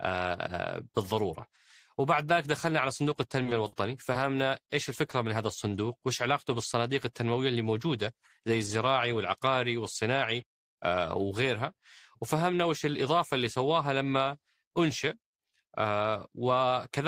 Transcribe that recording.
آه،, آه بالضرورة وبعد ذلك دخلنا على صندوق التنمية الوطني فهمنا إيش الفكرة من هذا الصندوق وإيش علاقته بالصناديق التنموية اللي موجودة زي الزراعي والعقاري والصناعي آه، وغيرها وفهمنا وش الاضافه اللي سواها لما انشئ آه وكذلك